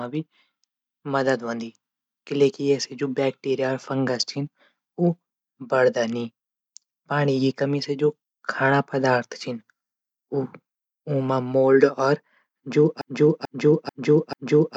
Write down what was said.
मा भी मदद हूंदी। किलेकि ऐसे भी जू वैक्टीरिया फंगस छिन उ बढदा नी पाणी कमि से जू खाणा पदार्थ छिन ऊमा मोल्ड और